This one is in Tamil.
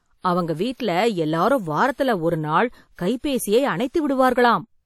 அவங்க வீட்ல எல்லாரும்வாரத்துல ஒரு நாள் கைபேசியை அணைத்து விடுவார்களாம்